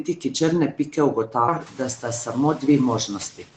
Črne pike ugotavljajo, da sta samo dve možnosti.